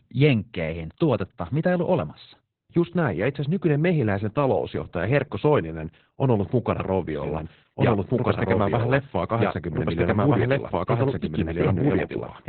jenkkeihin tuotetta, mitä ei ollut olemassa. Just näin, ja itse asiassa nykyinen mehiläisen talousjohtaja Herkko Soininen on ollut mukana Roviolla ja rupesi tekemään vähän leffaa 80 miljoonan budjetilla, eikä ollut ikinä tehnyt elokuvaa.